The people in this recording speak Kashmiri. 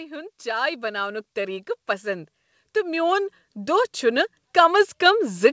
ہنٛد چائے بناونُک طریقہٕ پسند تہٕ میون دۄہ چھ نہٕ کم از کم زٕ